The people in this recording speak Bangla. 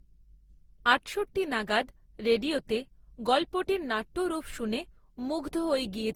আটষট্টি নাগাদ রেডিয়োতে গল্পটির নাট্যরূপ শুনে, মুগ্ধ হয়ে